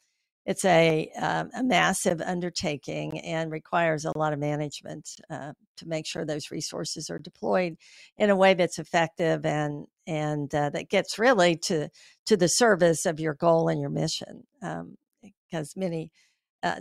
it's a um, a massive undertaking and requires a lot of management uh, to make sure those resources are deployed in a way that's effective and and uh, that gets really to to the service of your goal and your mission. Um, because many, uh,